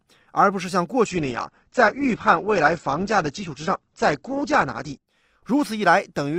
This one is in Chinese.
而不是像过去那样在预判未来房价的基础之上再估价拿地。如此一来，等于